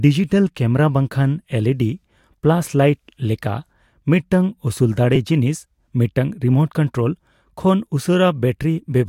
digital camera ᱵᱟᱝᱠᱷᱟᱱ LED flashlight ᱞᱮᱠᱟ ᱢᱤᱫᱴᱟᱝ ᱩᱥᱩᱞ ᱫᱟᱲᱮ ᱡᱤᱱᱤᱥ ᱢᱤᱫᱴᱟᱝ ᱨᱤᱢᱳᱴ ᱠᱚᱱᱮᱠᱴᱨᱳᱞ ᱠᱷᱚᱱ ᱩᱥᱩᱨᱟ ᱵᱟᱴᱟᱨᱤ ᱵᱮᱣᱦᱟᱨ